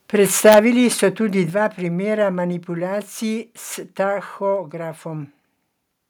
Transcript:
Predstavili so tudi dva primera manipulacij s tahografom.